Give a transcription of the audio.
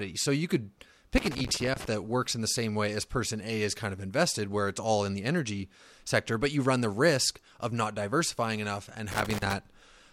So you could pick an ETF that works in the same way as person A is kind of invested, where it's all in the energy sector, but you run the risk of not diversifying enough and having that